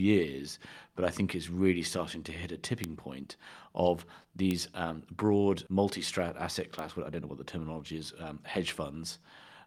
years, but I think is really starting to hit a tipping point of these um, broad multi-strat asset class. Well, I don't know what the terminology is. Um, hedge funds